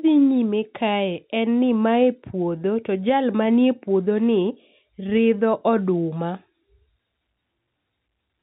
dhi nyime kae en ni mae puodho to jal manie puodho ni ridho oduma